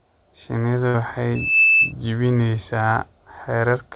Shinnidu waxay jebinaysaa xeerarka